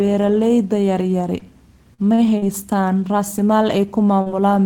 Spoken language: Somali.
Beeralayda yaryari ma haystaan ??raasamaal ay ku maamulaan